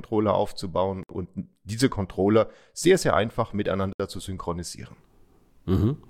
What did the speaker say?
Controller aufzubauen und diese Controller sehr, sehr einfach miteinander zu synchronisieren. Mhm.